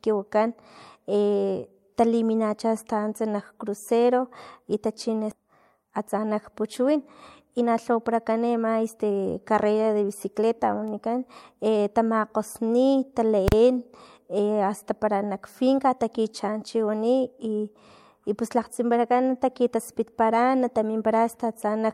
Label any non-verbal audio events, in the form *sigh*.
xkiwi kan, *hesitation* taliminacha hasta ants kcrucero i ta chin asta atsa nak puchiwin i na lhawaparakan ama esta carrera de bicicleta wanikan *hesitation* tamakgosni taleen *hesitation* asta para nak finka takichaan chiwani y- y pus lakgtsimparakan takitaspitpara taminpara hasta atsanak,